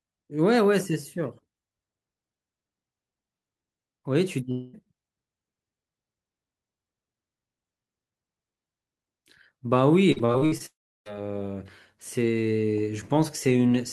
ouais, ouais, c'est sûr. Oui, tu Bah oui, bah oui, c'est, euh, c'est, je pense que c'est une,